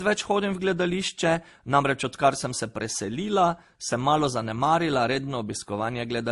več hodim v gledališče, namreč odkar sem se preselila, sem malo zanemarila redno obiskovanje